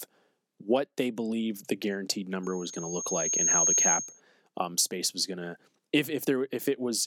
what they believed the guaranteed number was going to look like and how the cap um, space was going to if if there if it was